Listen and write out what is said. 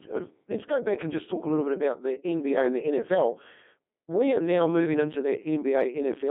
uh, let's go back and just talk a little bit about the NBA and the NFL we are now moving into that NBA NFL